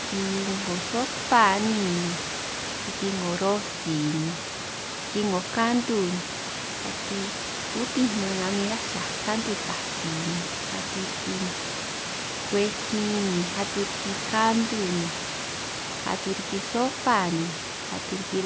riki 'ngo sopa a'nin ni, riki 'ngo rosi ni, riki 'ngo kantu, atu utin' man nga min ráj chaj kantu katsi ni, ni atu riki kwej kin ni atu riki kantu ni, atu riki sopa, ni atu riki